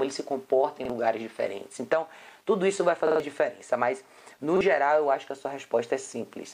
ele se comporta em lugares diferentes. Então, tudo isso vai fazer diferença, mas no geral eu acho que a sua resposta é simples